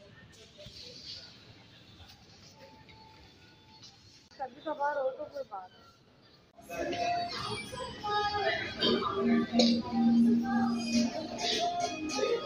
कभी कभार हो तो फिर बात जी